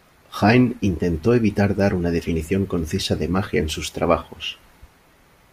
Hine intentó evitar dar una definición concisa de magia en sus trabajos.